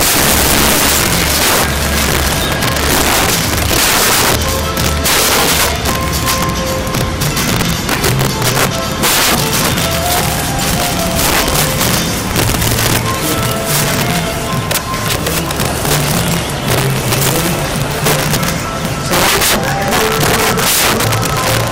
Seduto. Bella. Bellina. llama? Saluto. Fermo.